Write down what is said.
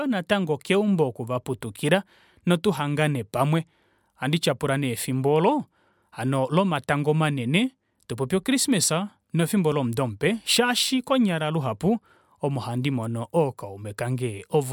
natango keumbo oku vaputukila notuhangane pamwe ohandi tyapula nee efimbo oolo hano lomatango manene, hatu popi o christmas nefimbo lomudo mupe shaashi konyala luhapu omo handi mono oo kaume kange ovo